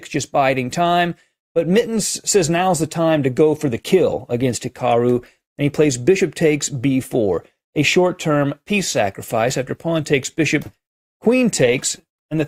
just biding time. But Mittens says now's the time to go for the kill against Hikaru, and he plays bishop takes b4, a short-term piece sacrifice after pawn takes bishop Queen takes, and the